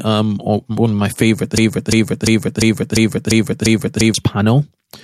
um one of my favorite the panel.